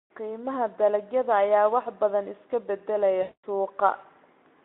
Qiimaha dalagyada ayaa wax badan iska beddelaya suuqa.